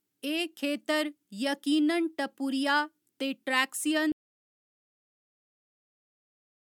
एह् खेतर यकीनन टपुरिया ते ट्रैक्सियन